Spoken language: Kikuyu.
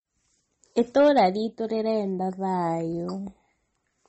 itũũra ritu rĩrenda thaayũ